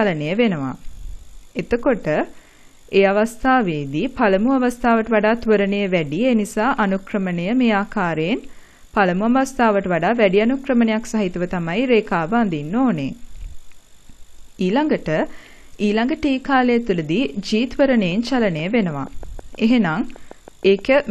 චලනය වෙනවා. එතකොට ඒ අවස්ථාවේදී පළමු අවස්ථාවට වඩා ත්වරණය වැඩි ඒ නිසා අනුක්‍රමණය මේ ආකාරයෙන් පළමු අවස්ථාවට වඩා වැඩි අනුක්‍රමණයක් සහිතව තමයි රේඛාව අඳින්න ඕනේ. ඊළඟට ඊළඟ t කාලය තුලදී g ත්වරණයෙන් චලනය වෙනවා. එහෙනම් ඒක